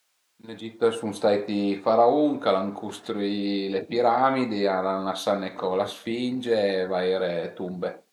Ën Egitto a sun stait i faraun, ch'al an custruì le piramidi e al an lasane co la sfinge e vaire tumbe